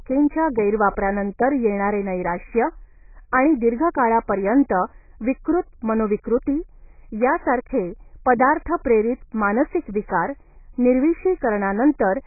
कोकेनच्या गैरवापरानंतर येणारे नैराश्य आणि दीर्घकाळापर्यंत विकृत मनोविकृती, यासारखे पदार्थ प्रेरित मानसिक विकार, निर्विषीकरणानंतर